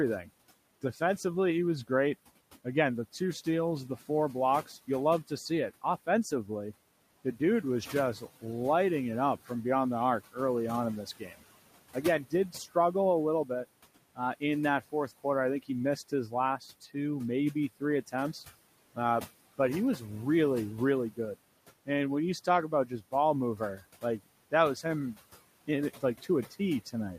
everything. Defensively, he was great. Again, the two steals, the four blocks, you'll love to see it. Offensively, the dude was just lighting it up from beyond the arc early on in this game. Again, did struggle a little bit uh, in that fourth quarter. I think he missed his last two, maybe three attempts, uh, but he was really, really good. And when you talk about just ball mover, like that was him, in, like to a T tonight.